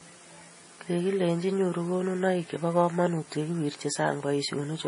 kikilenji nyoru konunoek chebo kamanut ye wirji sang' boisionichoto